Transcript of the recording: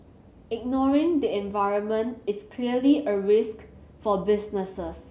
ignoring the environment is clearly a risk for businesses